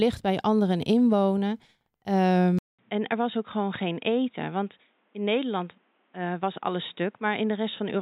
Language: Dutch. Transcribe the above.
bij anderen inwonen. Ehm, en er was ook gewoon geen eten. Want in Nederland eh, was alles stuk, maar in de rest van